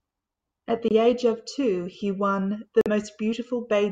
At the age of two he won 'The Most Beautiful Baby